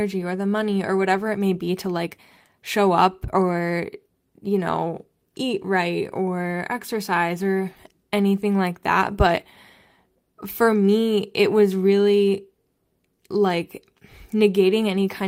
energy or the money or whatever it may be to like show up or, you know, eat right or exercise or anything like that. But for me, it was really like negating any kind